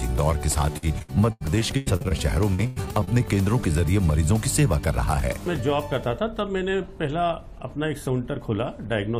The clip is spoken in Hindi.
इंदौर के साथ ही मध्य प्रदेश के सत्रह शहरों में अपने केंद्रों के जरिए मरीजों की सेवा कर रहा है मैं जॉब करता था तब मैंने पहला अपना एक सेंटर खोला डायग्नोस्टिक